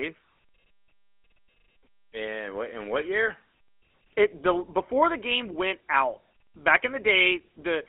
Dave? And what in what year? It the before the game went out, back in the day, the